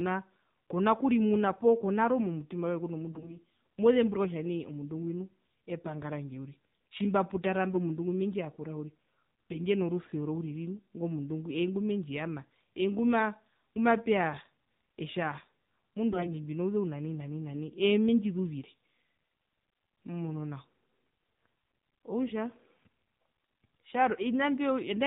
kona kurumuna poo konaro kuno mundu ngwi mozemburuka kutja nai omundu ngwi nu epanga randje uriri tjimbaputara mba omundu ngwi mendjiyakura uriri pendje norusuvero uriri nu omundu ngwi ee ngumendjiyama eenguma nguma ngumapeya etja mundu wandje mbinouzeu nai na nai eye mendjizuvire momunu nao okutja tjarwe ovina mbio andae